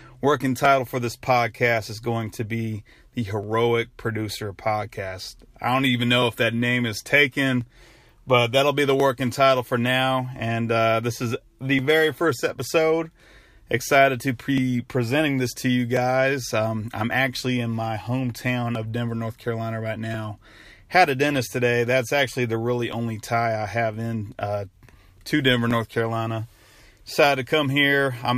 working title for this podcast is going to be the Heroic Producer Podcast. I don't even know if that name is taken, but that'll be the working title for now. And uh, this is the very first episode. Excited to be presenting this to you guys. Um, I'm actually in my hometown of Denver, North Carolina right now. Had a dentist today. That's actually the really only tie I have in uh, to Denver, North Carolina decided to come here. I'm